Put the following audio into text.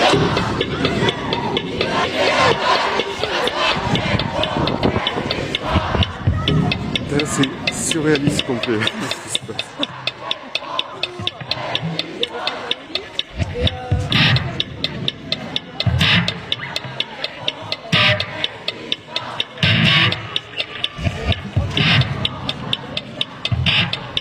Ça, c'est surréaliste complet.